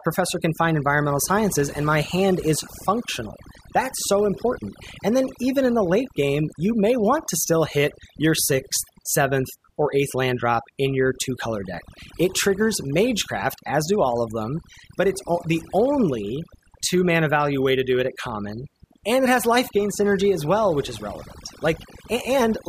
professor can find Environmental Sciences and my hand is functional. That's so important. And then even in the late game, you may want to still hit your sixth, seventh, or eighth land drop in your two color deck. It triggers Magecraft, as do all of them, but it's the only two mana value way to do it at common. And it has life gain synergy as well, which is relevant. Like, and, and